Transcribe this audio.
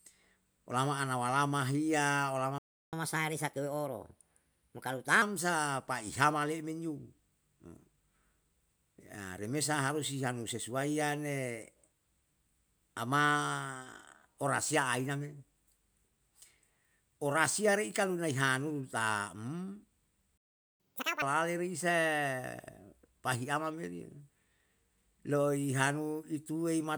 Olama ana walama hiya, olama masae risa keo oro, mo kalu tam sa paihama le'e men yo. remesa harus si hanu sesuai yane ama orasiya aina me. Orasiya re kalu nai hanu u tam, sakao palalle risae pahiyama meri yo, loi hanu ituwe